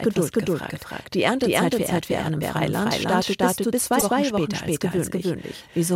etwas Geduld gefragt. Die Erntezeit für Erdbeeren im Freiland startet bis zu zwei Wochen später als gewöhnlich. Wieso,